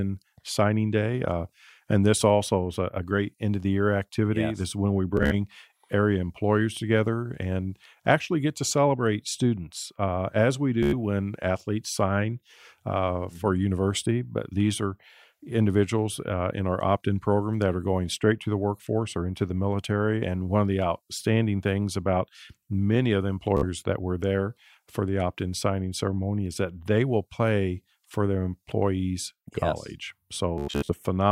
in signing day. Uh, and this also is a, a, great end of the year activity. Yes. This is when we bring area employers together and actually get to celebrate students uh, as we do when athletes sign uh, mm-hmm. for university. But these are individuals uh, in our opt in program that are going straight to the workforce or into the military. And one of the outstanding things about many of the employers that were there for the opt in signing ceremony is that they will play for their employees' college. Yes. So, just a phenomenal